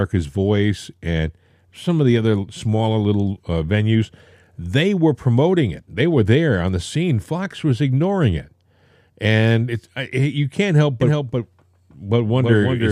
America's Voice and some of the other smaller little uh, venues, they were promoting it. They were there on the scene. Fox was ignoring it, and it's you can't help but but wonder is